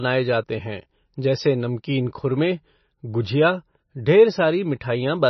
बनाए जाते हैं जैसे नमकीन खुरमें, गुजिया, ढ़ेर सारी मिठाईयाँ